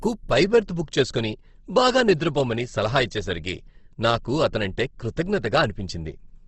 పై berth book చేసుకుని, బాగా నిద్రపోమని సలహా ఇచ్చేసరికి నాకు అతనంటే కృతజ్ఞతగా అనిపించింది.